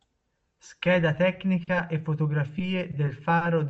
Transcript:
Scheda tecnica e fotografie del faro di